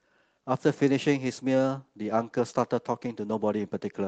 after finishing his meal the uncle started talking to nobody in particular